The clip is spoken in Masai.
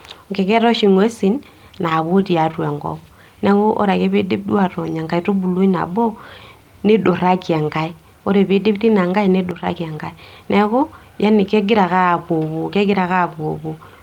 enking'eta oshi ing'uesin naapuo tiiatua enkop, neeku ore ake pee eidip duoo aatony enkaitubului nabo, niduraki enkae, ore pee eidip teina nkae, neeku yaani kegira ake apuoo puo